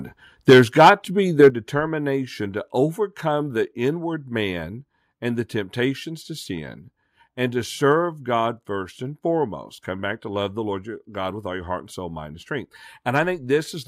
there's got to be their determination to overcome the inward man and the temptations to sin and to serve God first and foremost. Come back to love the Lord your God with all your heart and soul, mind, and strength. And I think this is